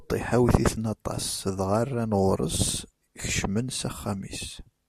iḥawet-iten aṭas, dɣa rran ɣur-s, kecmen s axxam-is.